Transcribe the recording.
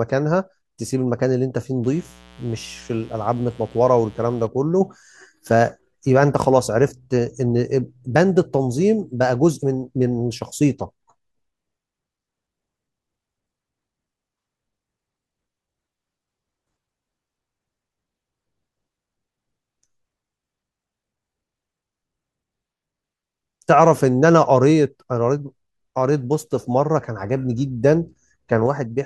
مكانها تسيب المكان اللي انت فيه نظيف مش الألعاب متنطورة والكلام ده كله فيبقى انت خلاص عرفت ان بند التنظيم بقى جزء من من شخصيتك تعرف ان انا قريت أنا قريت قريت بوست في مرة كان عجبني جدا كان واحد